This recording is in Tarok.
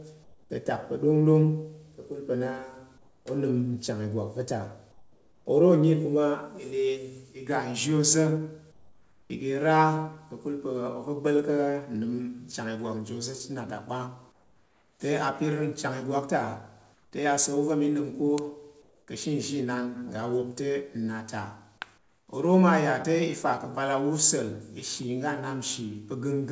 ka̱ atak pa̱ dongdong ka̱kul pa̱ na onəm nchang ìgwak va̱ta oro nyi kuma le iga nzhi oza̱ iga ra ka̱kul pa̱ ova̱ ɓa i ka̱ nnəm chang igwak nyi oza̱ chit na ta pa̱ te ipin nchang igwak ta te asa̱l wo va̱ nənəm ka̱ ka̱ ashe nzhi inan ga wop te na ta oro ma ya te i ta ka̱ apal awo sa̱l ishi ngga nnap nshi pa̱ gənggəng